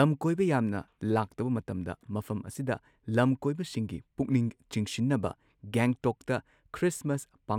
ꯂꯝꯀꯣꯏꯕ ꯌꯥꯝꯅ ꯂꯥꯛꯇꯕ ꯃꯇꯝꯗ ꯃꯐꯝ ꯑꯁꯤꯗ ꯂꯝꯀꯣꯏꯕꯁꯤꯡꯒꯤ ꯄꯨꯛꯅꯤꯡ ꯆꯤꯡꯁꯤꯟꯅꯕ ꯒꯦꯡꯇꯣꯛꯇ ꯈ꯭ꯔꯤꯁꯠꯃꯁ